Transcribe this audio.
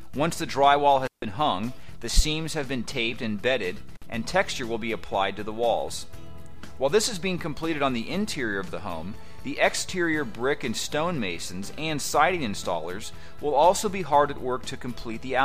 Once the drywall been hung, the seams have been taped and bedded, and texture will be applied to the walls. While this is being completed on the interior of the home, the exterior brick and stone masons and siding installers will also be hard at work to complete the